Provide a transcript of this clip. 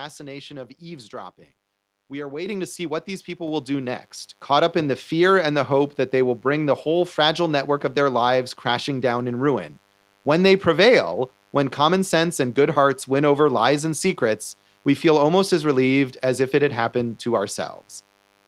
fascination of eavesdropping. We are waiting to see what these people will do next, caught up in the fear and the hope that they will bring the whole fragile network of their lives crashing down in ruin. When they prevail, when common sense and good hearts win over lies and secrets, we feel almost as relieved as if it had happened to ourselves.